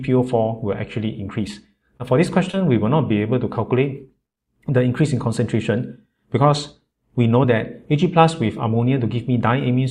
Ag3PO4 will actually increase. Now for this question, we will not be able to calculate the increase in concentration because we know that Ag plus with ammonia to give me diammine